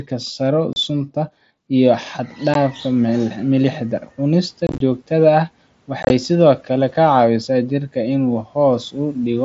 ka saarta sunta iyo xad-dhaafka milixda. Cunistiisa joogtada ah waxay sidoo kale ka caawisaa jirka in uu hoos u dhigo